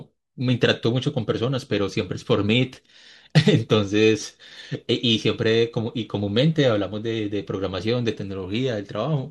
con, me interactúo mucho con personas, pero siempre es por mí Entonces, e- y siempre como, y comúnmente hablamos de, de programación, de tecnología, del trabajo.